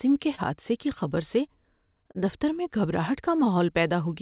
کے حادثے کی خبر سے دفتر میں گھبراہٹ کا ماحول پیدا ہو